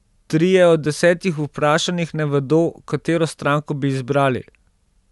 Trije od desetih vprašanih ne vedo, katero stranko bi izbrali.